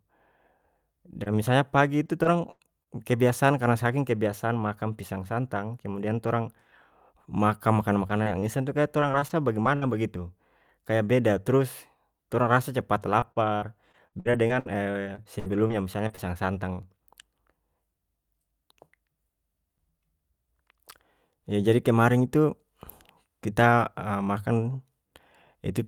dan misalnya pagi itu torang kebiasaan karena saking kebiasaan makang pisang santang kemudian torang makang makanan makanan yang itu kaya torang rasa bagimana bagitu kaya beda trus torang rasa capat lapar beda dengan sebelum yang misalnya pisang santang yah jadi kemarin itu kita makang itu